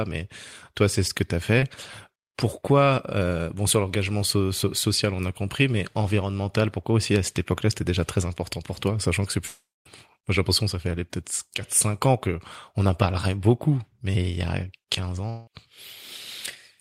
mais toi, c'est ce que tu as fait. Pourquoi, euh, bon, sur l'engagement social, on a compris, mais environnemental, pourquoi aussi à cette époque-là, c'était déjà très important pour toi, sachant que c'est j'ai l'impression que ça fait aller peut-être 4-5 ans que on en parlerait beaucoup, mais il y a 15 ans.